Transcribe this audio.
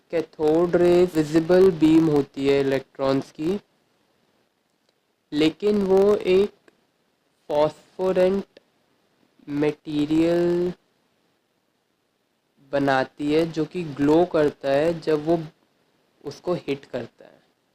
cathode rays invisible beam होती है electrons की लेकिन वो एक फॉस्फोरेंट मटेरियल बनाती है जो कि ग्लो करता है जब वो उसको हिट करता है